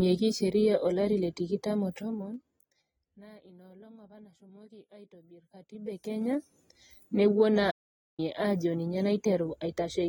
eimieki Sheria olari le tikitam o tomon, inaalong opa nashomoki aitobir Katiba e Kenya mepuoi naa aimie ajo ninye naa naiteru aitasheiki